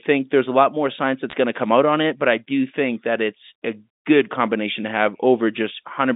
think there's a lot more science that's going to come out on it, but I do think that it's a good combination to have over just